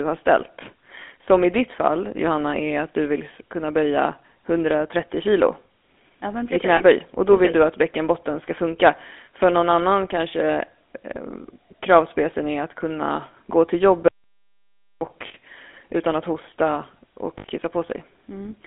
har ställt. Som i ditt fall, Johanna, är att du vill kunna böja 130 kilo ja, i knäböj. Och då precis. vill du att bäckenbotten ska funka. För någon annan kanske eh, kravspecen är att kunna gå till jobbet och utan att hosta och kissa på sig. Mm.